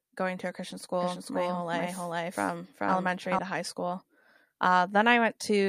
going to a Christian school my whole life from elementary to high school. Uh, then I went to